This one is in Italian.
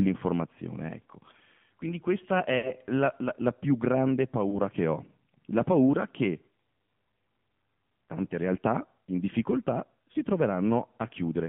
dell'informazione. Ecco. Quindi questa è la, la, la più grande paura che ho. La paura che tante realtà in difficoltà si troveranno a chiudere.